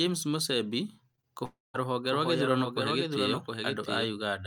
Boniface Musembi rũhonge rwa gĩthurano kuhe gĩtĩo andũ a Uganda